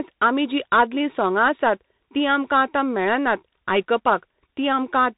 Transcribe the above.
आमी जीं आदलीं सोंगां आसात तीं आमकां आतां मेळणात आयकपाक, तीं आमकां